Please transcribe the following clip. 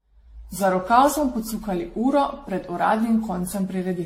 Za rokav smo jo pocukali uro pred uradnim koncem prireditve.